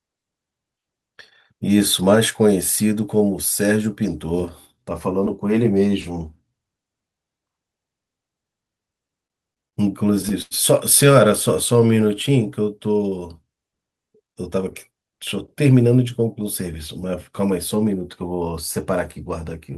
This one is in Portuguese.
Isso, mais conhecido como Sérgio Pintor. Tá falando com ele mesmo. Inclusive, só, senhora, só, só um minutinho que eu tô, eu tava aqui, só terminando de concluir o serviço, mas calma aí, só um minuto que eu vou separar aqui e guardar aqui.